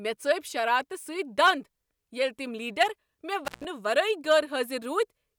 مےٚ ژٲپۍ شرارتہٕ سۭتۍ دند ییٚلہ تم لیڈر مےٚ ونٛنہٕ ورٲے غیر حاضر روٗدۍ